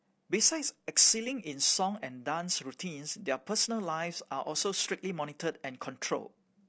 besides excelling in song and dance routines their personal lives are also strictly monitored and controlled